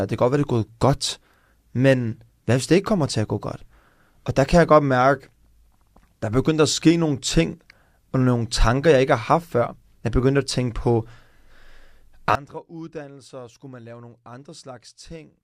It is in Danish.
Det kan godt være, det er gået godt, men hvad hvis det ikke kommer til at gå godt? Og der kan jeg godt mærke, der begyndte at ske nogle ting, og nogle tanker, jeg ikke har haft før. Jeg begyndte at tænke på andre uddannelser, skulle man lave nogle andre slags ting?